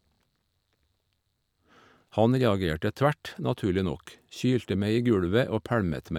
Han reagerte tvert, naturlig nok, kylte meg i gulvet og pælmet